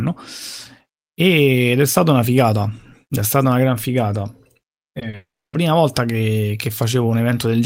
anno, ed è stata una figata, è stata una gran figata. Eh, prima volta che, che, facevo un evento del